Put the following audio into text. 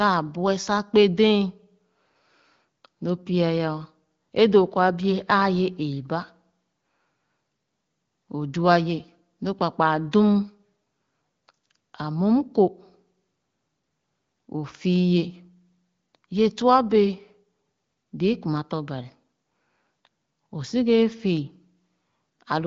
buɛ sa kpe dee lo pie a ya ē doo kɔ abiye a ye eeba o zma ye lo kpakpa dum a mum kor o fiiye ye tua bee zii kuma tɔ̄ bari o seghe fii alo